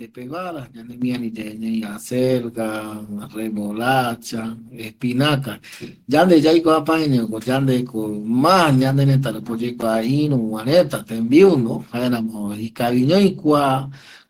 peguara ñanemiari yae ñai acelga, remolacha, espinaka, yande yaikua paveñoko yandeko ma ñanerëta rupi oyekua iruva reta tembiuno jaeramo ikaviñoi kua